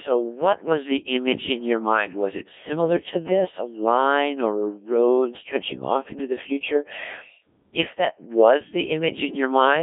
So, what was the image in your mind? Was it similar to this, a line or a road stretching off into the future? If that was the image in your mind,